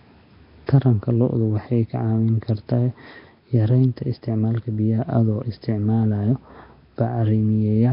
Taranka lo'du waxay kaa caawin kartaa yaraynta isticmaalka biyaha adoo isticmaalaya bacrimiyeyaasha